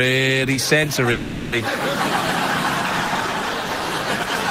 pretty sensory.